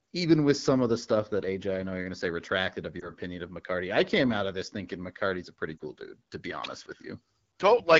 even with some of the stuff that AJ, I know you're going to say retracted of your opinion of McCarty. I came out of this thinking McCarty's a pretty cool dude, to be honest with you. Don't like